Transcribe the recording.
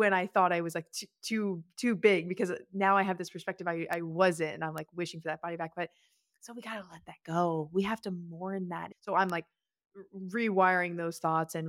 when I thought I was like too, too, too big because uh, now I have this perspective I, I wasn't. And I'm like wishing for that body back. But so we got to let that go. We have to mourn that. So I'm like, rewiring those thoughts and